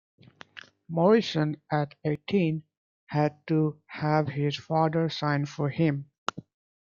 Morrison, at eighteen, had to have his father sign for him.